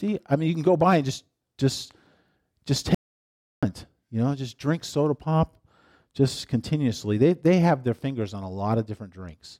I mean, you can go by and just just just take want. You know, just drink soda pop, just continuously. They they have their fingers on a lot of different drinks